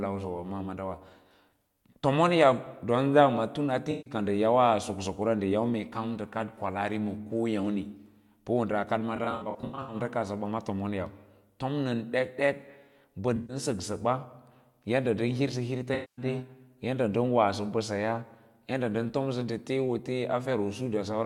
lau suwa maadʌ wa tomon yaɓ don ɗama waãɗo a tiĩ ka ndə yawa soksokora ndən yau kaɗ kwalaari ma koyəmri pə wâ daa kaɗ maaɗa hamba pə ham ndə kadsə ɓa tomon yab fom nən ɗekdek mbal səksə ɓa yadda ndən hirsə hirta yaɗda ndəm hirsə məbəsaya yadda ndən teesə avote a fer ma